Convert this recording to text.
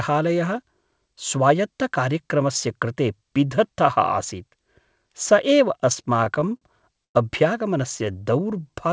स्वायत्तकार्यक्रमस्य कृते पिधत्तः आसीत्, स एव अस्माकम् अभ्यागमनस्य